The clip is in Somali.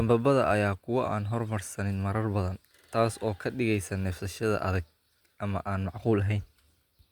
Sambabada ayaa ah kuwo aan horumarsanin marar badan, taas oo ka dhigaysa neefsashada adag ama aan macquul ahayn.